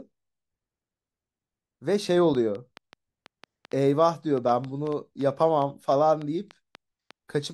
ve şey oluyor. Eyvah diyor ben bunu yapamam falan deyip kaçıp